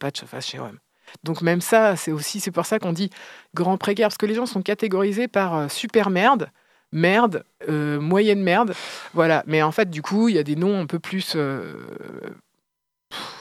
pas de chauffage chez WAM. Donc même ça, c'est aussi c'est pour ça qu'on dit grand précaire parce que les gens sont catégorisés par euh, super merde, merde, euh, moyenne merde, voilà. Mais en fait, du coup, il y a des noms un peu plus euh,